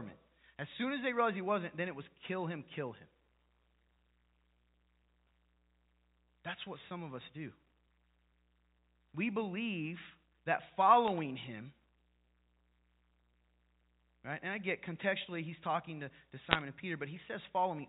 as soon as they realized he wasn't, then it was kill him, kill him. That's what some of us do. We believe that following him Right? And I get contextually, he's talking to, to Simon and Peter, but he says, Follow me